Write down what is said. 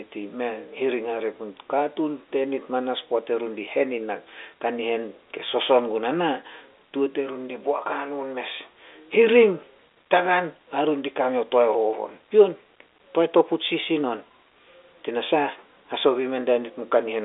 nit i mei a hiring hare punit o katuun tenit manas. Poat erun di hen i na kanihen ke soson guna na, tuo terun ri boak hanon mes, hiring, tagan ai run di kame o toae roron. Pion toae toput sisin on, tinasah hasobi mendia nit mun kanihen